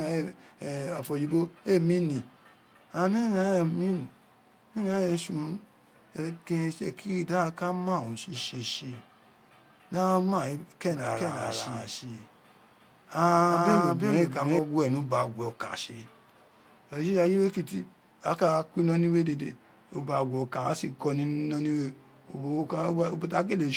ofo oyibo ee mean and ighan ren mean i ighan ren re tse run teri ekeren itsekiri do ka ma urun tsite tsi dagha nai kene ara tsi aghan ori onobiren ee ka omo gue ni uba gue okan tsi mi ira yiwe kiti a ka ra ko iloli we dede uba gue okan a si ko ni uoh we wo ka ubo t kele